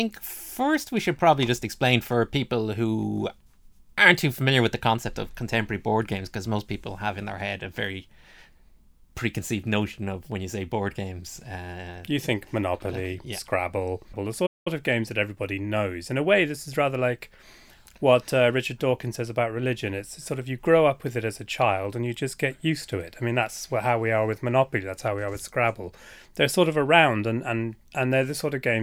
think first we should probably just explain for people who aren't too familiar with the concept of contemporary board games because most people have in their head a very preconceived notion of when you say board games. Uh, you think Monopoly, uh, yeah. Scrabble, all the sort of games that everybody knows. In a way, this is rather like what uh, Richard Dawkins says about religion. It's sort of you grow up with it as a child and you just get used to it. I mean, that's how we are with Monopoly. That's how we are with Scrabble. They're sort of around and and and they're the sort of games